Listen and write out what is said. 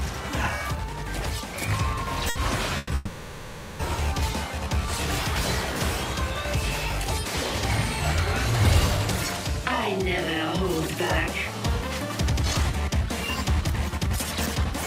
back.